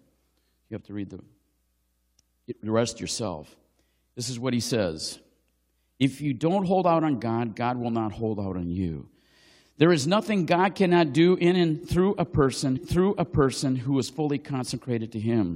You have to read the, the rest yourself. This is what he says If you don't hold out on God, God will not hold out on you. There is nothing God cannot do in and through a person who is fully consecrated to Him.